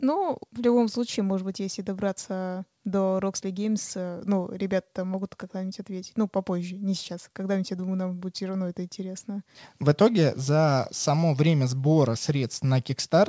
Ну, в любом случае, может быть, если добраться до Roxley Games, э, ну, ребята могут когда-нибудь ответить. Ну, попозже, не сейчас. Когда-нибудь, я думаю, нам будет все равно это интересно. В итоге за само время сбора средств на Кикстартере